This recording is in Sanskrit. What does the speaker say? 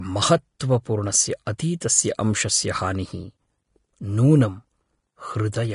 महत्त्वपूर्णस्य अतीतस्य अंशस्य हानिः नूनं